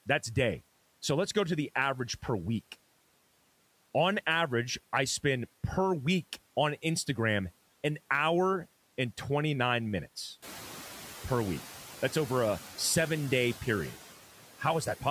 That's day. So let's go to the average per week. On average, I spend per week on Instagram an hour and 29 minutes per week. That's over a seven day period. How is that